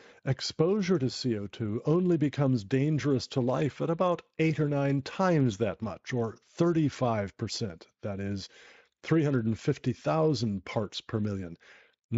Exposure to CO2 only becomes dangerous to life at about eight or nine times that much, or 35%, that is, 350,000 parts per million,